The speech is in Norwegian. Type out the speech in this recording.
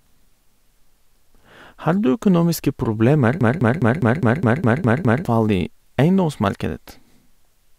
- Har du økonomiske problemer fall i eiendomsmarkedet?